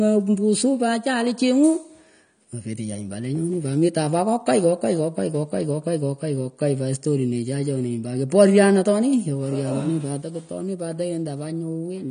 pusuh pat chaeh chenguh mehpetehchahnyeh pat lenyonih pat mitan pat kuhkai kohkai kohkai kohkai kohkai kohklai pat storinechan chonih pat kaporyan atonih kaporyon atonih pat taktonih badae endah pat nyohwih